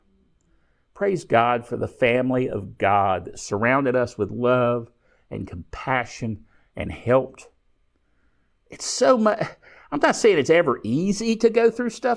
Praise God for the family of God that surrounded us with love and compassion and helped. It's so much I'm not saying it's ever easy to go through stuff